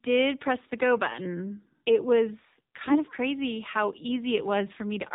did press the go button, it was kind of crazy how easy it was for me to